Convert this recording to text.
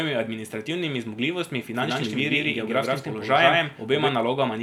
administrativnimi zmogljivostmi, finančnimi viri in geografskim položajem obema nalogama ni